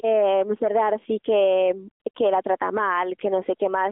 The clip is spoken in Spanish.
eh, Mr. Darcy, que, que la trata mal, que no sé qué más,